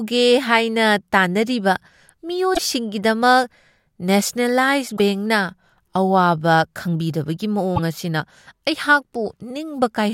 ꯄꯨꯒꯦ ꯍꯥꯏꯅ ꯇꯥꯅꯔꯤꯕ ꯃꯤꯑꯣꯏꯁꯤꯡꯒꯤꯗꯃꯛ ꯅꯦꯁꯅꯦꯂꯥꯏꯖ ꯕꯦꯡꯛꯅ ꯑꯋꯥꯕ ꯈꯪꯕꯤꯗꯕꯒꯤ ꯃꯋꯣꯡ ꯑꯁꯤꯅ ꯑꯩꯍꯥꯛꯄꯨ ꯅꯤꯡꯕ